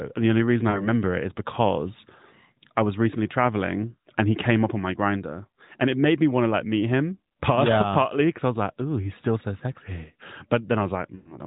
and the only reason I remember it is because I was recently traveling, and he came up on my Grindr, and it made me want to like meet him. Part, yeah. partly because I was like, "Ooh, he's still so sexy," but then I was like, mm, don't